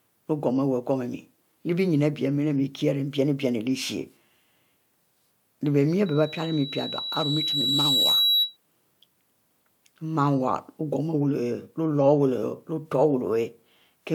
ogum iwu igum mie, leh-beynnie ari bie a'mele pie ari kieh mie ari binne-binnu isherieh, leh Bemi, ari bie arikielemie ma nwarr, leh ogum ari wu lo ihieh leh otro wu lo leh ogum iwu o ahieh kie